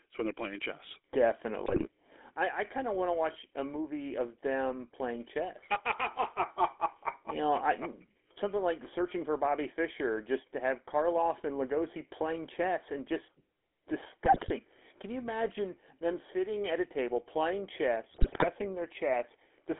is when they're playing chess. Definitely. I, I kind of want to watch a movie of them playing chess. you know, I, something like Searching for Bobby Fischer, just to have Karloff and Lugosi playing chess and just discussing. Can you imagine them sitting at a table playing chess, discussing their chess,